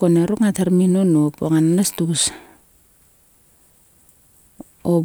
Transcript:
onieruk ngat her mi nonop. O ngannes tgus. O